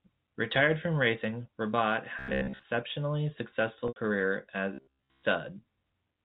Retired from racing, Ribot had an exceptionally successful career at stud.